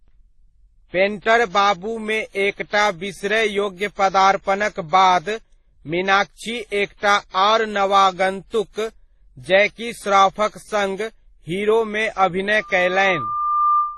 Painter बाबूमे एक टा बिसरय योग्य पदार्पणक बाद, मीनाक्षी एक टा आर नवागन्तुक, जैकी श्रॉफक सङ्ग हीरोमे अभिनय कयलनि।